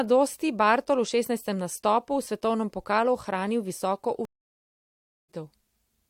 mladosti Bartol v šestnajstem nastopu v svetovnem pokalu ohranil visoko uvrstitev.